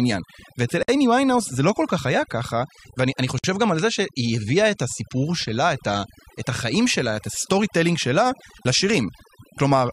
בעניין. ואצל אימי ויינאוס זה לא כל כך היה ככה, ואני חושב גם על זה שהיא הביאה את הסיפור שלה, את, ה, את החיים שלה, את הסטורי טלינג שלה, לשירים. כלומר,